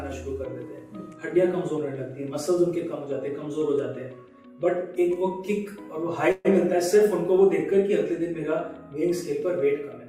खाना शुरू कर देते हैं हड्डियां कमज़ोर होने लगती हैं मसल्स उनके कम हो जाते हैं कमज़ोर हो जाते हैं बट एक वो किक और वो हाई मिलता है सिर्फ उनको वो देखकर कि अगले दिन मेरा वेइंग स्केल पर वेट कम